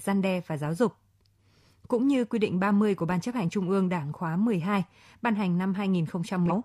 gian đe và giáo dục cũng như quy định 30 của Ban chấp hành Trung ương Đảng khóa 12, ban hành năm 2016.